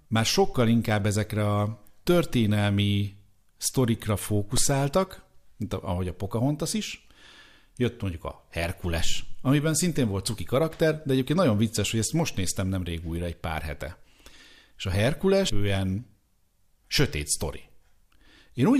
már sokkal inkább ezekre a történelmi sztorikra fókuszáltak, mint ahogy a Pocahontas is. Jött mondjuk a Herkules, amiben szintén volt cuki karakter, de egyébként nagyon vicces, hogy ezt most néztem nemrég újra egy pár hete. És a Herkules meglepően sötét sztori. Én úgy